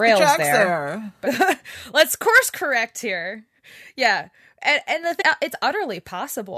rails off the there, there, but to let's course correct here. Yeah, and and the thing uh, it's utterly possible.